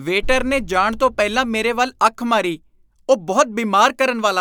Waiter ਨੇ ਜਾਣ ਤੋਂ ਪਹਿਲਾਂ ਮੇਰੇ ਵੱਲ ਅੱਖ ਮਾਰੀ। ਉਹ ਬਹੁਤ ਬਿਮਾਰ ਕਰਨ ਵਾਲਾ